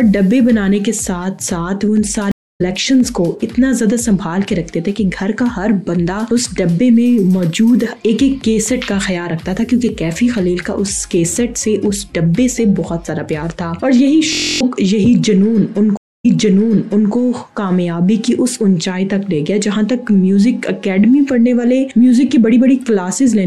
डब्बे बनाने के साथ साथ वो उन सारी कलेक्शन को इतना ज्यादा संभाल के रखते थे कि घर का हर बंदा उस डब्बे में मौजूद एक एक केसेट का ख्याल रखता था क्योंकि कैफी खलील का उस केसेट से उस डब्बे से बहुत सारा प्यार था और यही शौक यही जुनून उनको कामयाबी की उस ऊंचाई तक ले गया जहाँ तक म्यूजिक अकेडमी पढ़ने वाले म्यूजिक की बड़ी बड़ी क्लासेस लेने